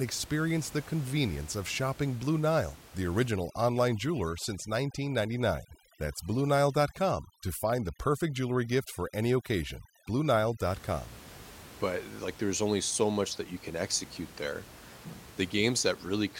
experience the convenience of shopping Blue Nile, the original online jeweler since 1999. That's BlueNile.com to find the perfect jewelry gift for any occasion. BlueNile.com. But like there's only so much that you can execute there. The games that really